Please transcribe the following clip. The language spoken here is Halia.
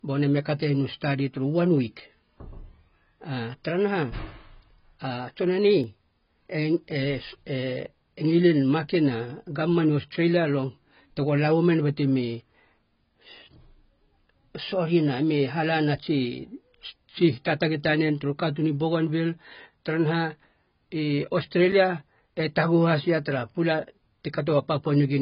bo nonei me katena u stadi turu one wik taranaha a tson eni e- e- e ngilin makin a gomman nu australia long tego la ua men bate mi sorina, me halana tsi- tsi tatagi tanen turu katuun i bougainville. taranaha i australia e taguhu has ia tara pula ti kato a papua niugunea